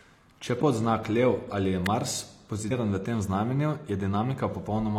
Če podznak lev ali je Mars pozicioniran v tem znamenju, je dinamika popolnoma